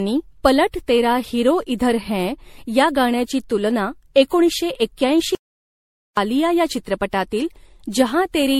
'पलट तेरा हिरो इधर है' या गाण्याची तुलना एकोणीसशे एक्याऐंशी कालिया या चित्रपटातील 'जहां तेरी